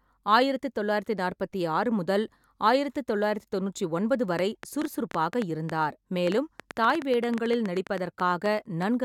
ஆயிரத்து தொள்ளாயிரத்தி நாற்பத்தி ஆறு முதல் ஆயிரத்து தொள்ளாயிரத்தி தொண்ணூற்றி ஒன்பது வரை சுறுசுறுப்பாக இருந்தார், மேலும் தாய் வேடங்களில் நடிப்பதற்காக நன்கு